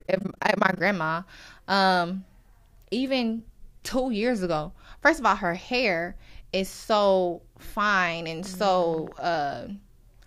if at my grandma, um, even two years ago, first of all, her hair is so fine and so mm-hmm. uh,